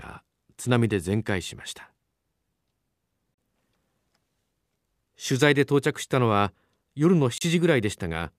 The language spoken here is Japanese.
が津波で全壊しました取材で到着したのは夜の7時ぐらいでしたが